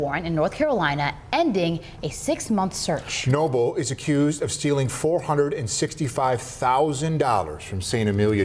warrant in North Carolina, ending a six month search. Noble is accused of stealing 400 $465,000 from St. Amelia